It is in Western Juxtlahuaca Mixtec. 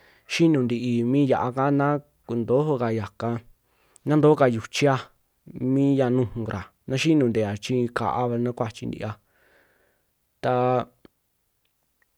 xinuu ntii mi xi'aka naa kuntojo ka yaka, naa ntojo ka xiuchia mii yaa nujura na xinuu ntia chii kaava na kuachi ntiia, taa